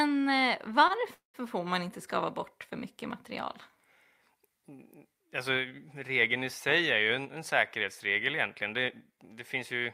eh, varför får man inte skava bort för mycket material? Mm, Alltså, regeln i sig är ju en, en säkerhetsregel egentligen. Det, det finns ju,